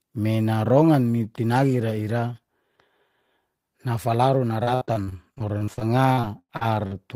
me narongan i nitanagi ira nafalaru naratan noran fanga, ar,